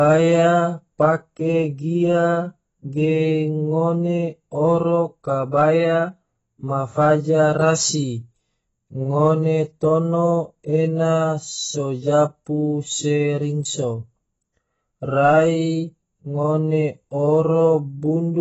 kabaya pake gia ge ngone oro kabaya ma faja rasi, ngone tono ena so japu se rinso, rai ngone oro bundur